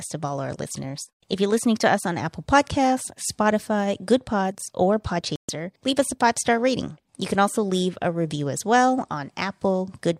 of all our listeners. If you're listening to us on Apple Podcasts, Spotify, Goodpods, or Podchaser, leave us a five star rating. You can also leave a review as well on Apple,